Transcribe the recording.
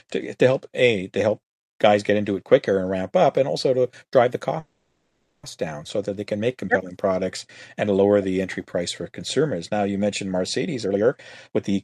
to to help a to help guys get into it quicker and ramp up, and also to drive the cost down so that they can make compelling products and lower the entry price for consumers. Now you mentioned Mercedes earlier with the